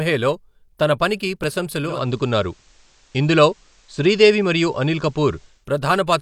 లమ్హేలో తన పనికి ప్రశంసలు అందుకున్నారు, ఇందులో శ్రీదేవి మరియు అనిల్ కపూర్ ప్రధాన